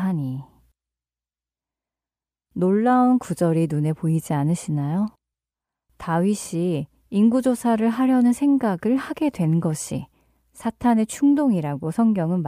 하니 놀라운 구절이 눈에 보이지 않으시나요? 다윗이 인구조사를 하려는 생각을 하게 된 것이 사탄의 충동이라고 성경은